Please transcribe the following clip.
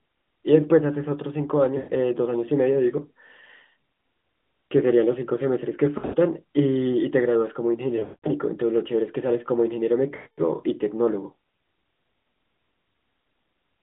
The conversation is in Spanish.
Y después haces otros cinco años, eh, dos años y medio, digo, que serían los cinco semestres que faltan y, y te gradúas como ingeniero mecánico. Entonces, lo chévere es que sales como ingeniero mecánico y tecnólogo.